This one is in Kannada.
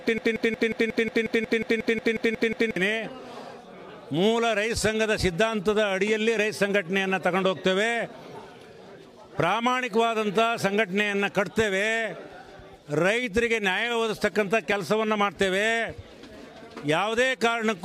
ಮಾಡಿದ್ದೀನಿ ಮೂಲ ರೈತ ಸಂಘದ ಸಿದ್ಧಾಂತದ ಅಡಿಯಲ್ಲಿ ರೈತ ಸಂಘಟನೆಯನ್ನು ತಗೊಂಡು ಹೋಗ್ತೇವೆ ಪ್ರಾಮಾಣಿಕವಾದಂಥ ಸಂಘಟನೆಯನ್ನು ಕಟ್ತೇವೆ ರೈತರಿಗೆ ನ್ಯಾಯ ಒದಿಸ್ತಕ್ಕಂಥ ಕೆಲಸವನ್ನು ಮಾಡ್ತೇವೆ ಯಾವುದೇ ಕಾರಣಕ್ಕೂ